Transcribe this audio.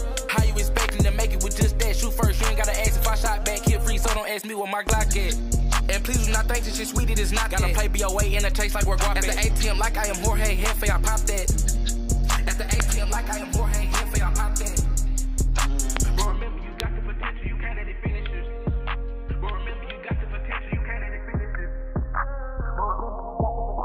How you expecting to make it with just that? Shoot first, you ain't gotta ask if I shot back, hit free, so don't ask me what my Glock at. And please do not think this shit sweet, it is not Gotta that. play BOA in a chase like we're guapin. At the ATM like I am Jorge Hefe, I pop that. At the ATM